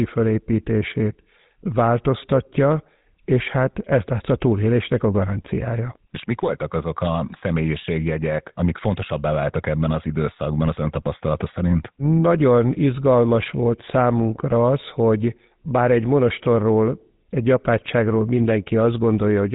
fölépítését változtatja, és hát ez lesz a túlélésnek a garanciája. És mik voltak azok a személyiségjegyek, amik fontosabbá váltak ebben az időszakban az ön tapasztalata szerint? Nagyon izgalmas volt számunkra az, hogy bár egy monostorról egy apátságról mindenki azt gondolja, hogy